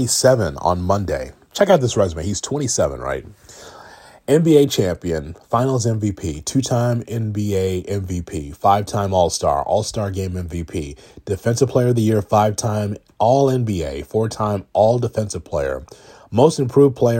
27 on Monday. Check out this resume. He's 27, right? NBA champion, finals MVP, two time NBA MVP, five time All Star, All Star Game MVP, Defensive Player of the Year, five time All NBA, four time All Defensive Player, Most Improved Player,